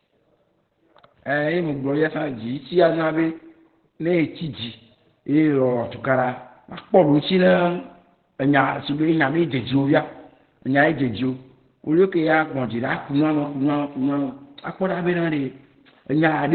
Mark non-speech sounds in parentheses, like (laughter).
(hesitation) eyi me gblɔ fia tsã. Dzi tsi tsi ana be, ne etsi dzi ye le wɔ tukaɖa, ma kpɔ ɖo ŋuti ne enya, sigbe enya ɖe ye dze dzi wò fia, enya ye dze dzi wò. Au lieu keye agbɔ dzi ɖɛ aku nua me, aku nua me, aku nua me, a kpɔɖa be na ɖe enya ya ɖe,